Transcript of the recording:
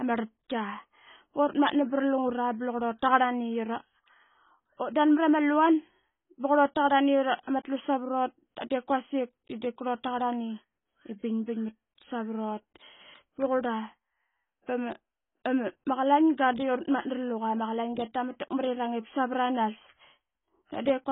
rlatkia. Urat matna ba ralungra blu qurlut tagarlani ura dan mrama lauan ba qurlut tagarlani ama atlu savrut dap de quasik de diip qurlut taqarlani i bing bingmat savrut. Braq urla bama bama qalainga de urat mat na raluqa ama qalinga i tamal takarirang ip savaranas da de